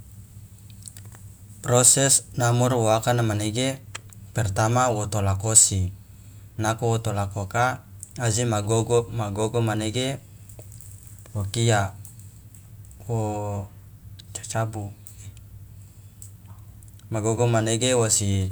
proses namoro wo akana manege pertama wo tolakosi nako wo tolakoka aje ma gogo manege okia wo cacabu ma gogo manege wosi